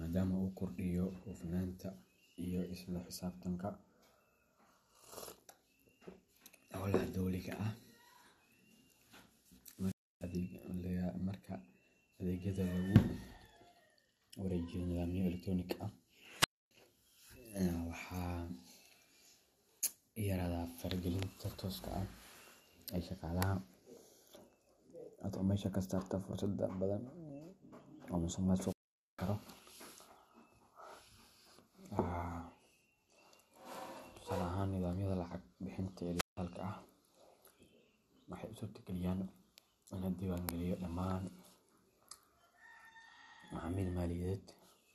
maadaama uu kordhiyo hufnaanta iyo isla xisaabtanka howlaha dowliga ah. Marka adeegyada lagu wareejiyo nidaamyo elektaroonig ah, waxaa yaraada faragelinta tooska ah ee shaqaalaha, taasoo meesha ka saarta fursado badan oo musuqmaasuq karo. Tusaale ahaan, nidaamyada lacag bixinta ee dijitaalka ah waxay u suurtageliyaan in la diiwaangeliyo dhammaan macaamilka maaliyadeed,